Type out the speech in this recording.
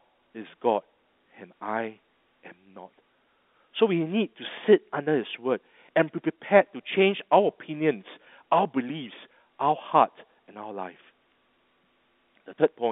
is God, and I am not. So we need to sit under His word and be prepared to change our opinions, our beliefs, our heart, and our life. The third point